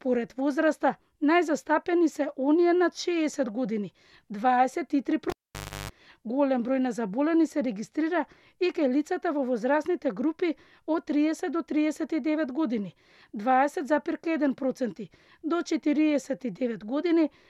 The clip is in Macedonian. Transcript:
според возраста – Најзастапени се оние над 60 години, 23%. Голем број на заболени се регистрира и кај лицата во возрастните групи од 30 до 39 години, 20,1%, до 49 години,